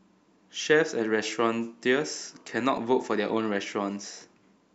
chefs and restaurateurs cannot vote for their own restaurants